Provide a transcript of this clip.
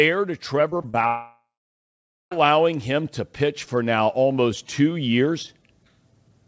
to Trevor Bauer, allowing him to pitch for now almost two years?